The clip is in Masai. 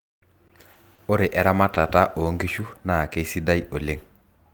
ore eramatata oo inkishu naa kesidai oleng